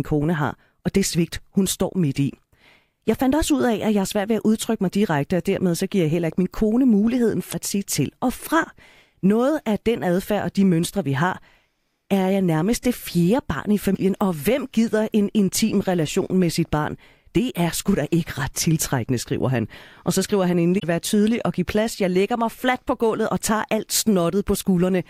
kone har, og det svigt, hun står midt i. Jeg fandt også ud af, at jeg er svært ved at udtrykke mig direkte, og dermed så giver jeg heller ikke min kone muligheden for at sige til og fra. Noget af den adfærd og de mønstre, vi har, er jeg nærmest det fjerde barn i familien, og hvem gider en intim relation med sit barn? Det er sgu da ikke ret tiltrækkende, skriver han. Og så skriver han endelig, være tydelig og give plads. Jeg lægger mig fladt på gulvet og tager alt snottet på skuldrene.